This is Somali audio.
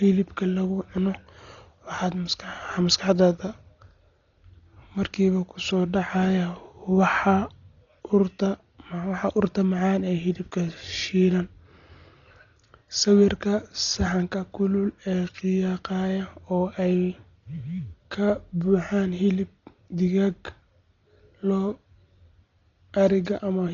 hilib lagu cuno, waxa maskaxdaada markiiba ku soo dhacaya waa urta macaan ee hilibka shiilan, sawirka saxanka kulul ee qiiqaya oo ay ka buuxaan hilib digaag, lo’, ariga ama